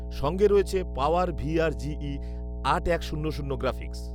সঙ্গে রয়েছে power VR GE আট এক শূন্য শূন্য গ্রাফিক্স